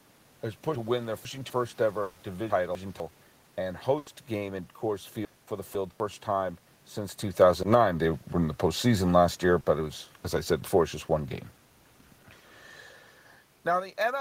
is pushing to win their first ever division title and host game in Coors Field for the first time since 2009. They were in the postseason last year, but it was, as I said before, it's just one game. Now, the NL